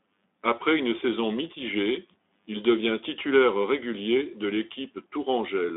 Après une saison mitigée, il devient titulaire régulier de l'équipe tourangelle.